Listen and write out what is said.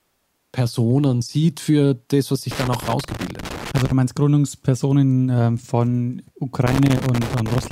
Gründungspersonen sieht für das, was sich dann auch rausgebildet hat. Also du meinst Gründungspersonen ähm, von Ukraine und, und